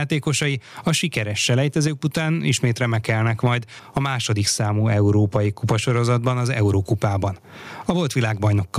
játékosai a sikeres selejtezők után ismét remekelnek majd a második számú európai kupasorozatban, az Eurókupában. A volt világbajnokkal